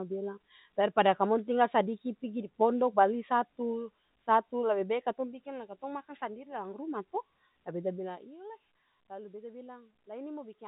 bilang dari pada kamong tinggal sadiki pigi dipondok bali satu, satu, lebe bae katong biking sandiri lah katong makang dalam ruma to, lah beta bilang iyo lai, lalu beta bilang la ini mo biking